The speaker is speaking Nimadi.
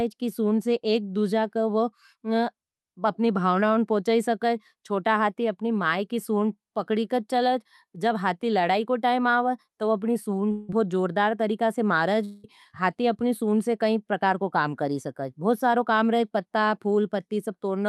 रहेज, कि सूंड से एक दूसरा का वो अपनी भावणावन पोचेज सके। छोटा हाथी अपनी माई की सूंड पकड़ी कर चलेज, जब हाथी लड़ाई को टाइम आवाद, तो अपनी सूंड बहुत जोरदार तरीका से मारज हाथी अपनी सून से कई प्रकार को काम करी सके। बहुत सारो काम रहेज, पत्ता, फूल, पत्ती सब तोड़ना